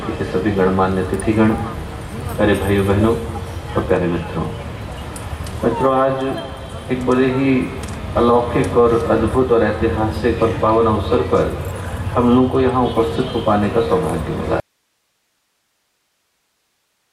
के सभी गणमान्य अतिथिगण प्यारे भाइयों बहनों और प्यारे मित्रों मित्रों आज एक बड़े ही अलौकिक और अद्भुत और ऐतिहासिक और पावन अवसर पर हम लोगों को यहाँ उपस्थित हो पाने का सौभाग्य मिला